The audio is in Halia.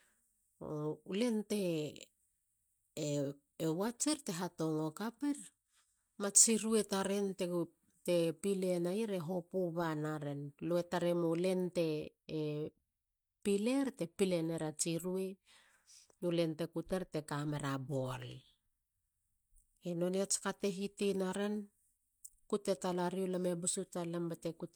u len te watsir te hatongo kapir. Matsi ruei taren te pilenaier e hopu banaren. Lue tarem u len te piler te pilenera tsi ruei bo len te kuter te kamera bol. Nonei ats ka te hiti naren. kute talario lame busu talam bate kute